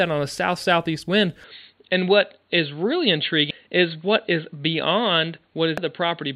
that on a south southeast wind. And what is really intriguing is what is beyond, what is the property